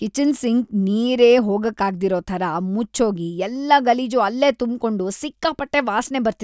Kitchen sink ನೀರೇ ಹೋಗಕ್ಕಾಗ್ದಿರೋ ಥರ ಮುಚ್ಹೋಗಿ ಎಲ್ಲ ಗಲೀಜೂ ಅಲ್ಲೇ ತುಂಬ್ಕೊಂಡು ಸಿಕ್ಕಾಪಟ್ಟೆ ವಾಸ್ನೆ ಬರ್ತಿದೆ.